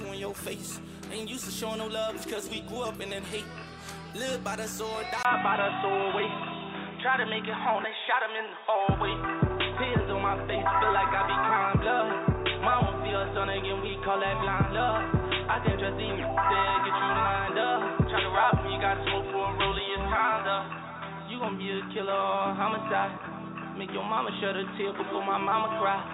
you in your face. Ain't used to showing no love because we grew up in that hate. Live by the sword, die by the sword Wait, Try to make it home, they shot him in the hallway. Tears on my face, feel like I be crying blood. Mom won't see her son again, we call that blind love. I can trust these, they get you lying. You gon' be a killer or a homicide. Make your mama shed a tear before my mama cry.